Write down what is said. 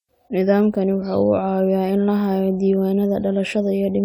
Nidaamkani waxa uu caawiyaa in la hayo diiwaannada dhalashada iyo